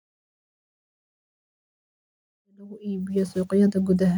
Caanaha ayaa ah badeecada ugu badan ee lagu iibiyo suuqyada gudaha.